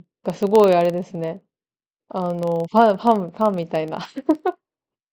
がすごいあれですね。あの、ファン、ファン、ファンみたいな。